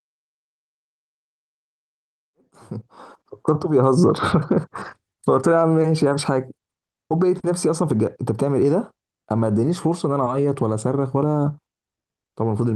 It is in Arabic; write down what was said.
فيلم بتاع آه، انا اسمي اسمي دانيال وشغال في الموساد فكرته بيهزر فقلت له يا عم ماشي يا عم مش حاجه وبقيت نفسي اصلا في الجا انت بتعمل ايه ده اما ادانيش فرصه ان انا اعيط ولا اصرخ ولا طبعا فضل